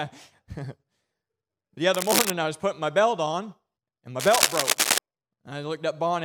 the other morning, I was putting my belt on, and my belt broke. And I looked up Bonnie.